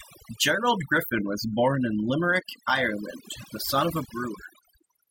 Gerald Griffin was born in Limerick, Ireland, the son of a brewer.